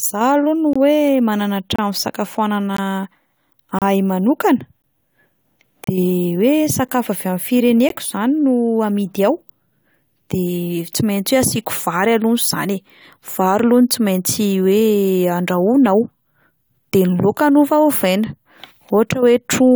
izaho alohany hoe manana trano fisakafoanana ahy manokana, de hoe sakafo avy amin'ny fireneko zany no hamidy ao, de tsy maintsy hoe asiako vary alohany 'zany, vary aloha no tsy maintsy hoe andrahoina ao, de ny laoka no ovaovaina, ohatra hoe